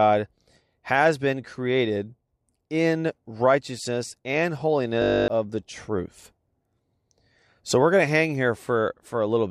God has been created in righteousness and holiness of the truth. So we're going to hang here for, for a little